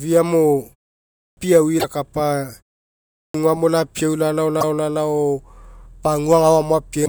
mo piaui lakapa. ugugamo lapiau lalao